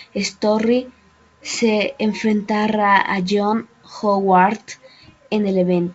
Story se enfrentara a John Howard en el evento.